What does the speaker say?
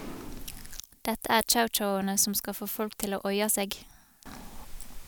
Dette er chow-chowane som skal få folk til å oia seg.